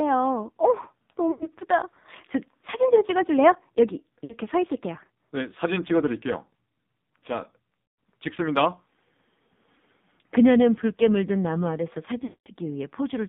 구경해요. 어, 너무 예쁘다. 저 사진 좀 찍어줄래요? 여기 이렇게 서 있을게요. 네, 사진 찍어드릴게요. 자, 찍습니다. 그녀는 붉게 물든 나무 아래서 사진을 찍기 위해 포즈를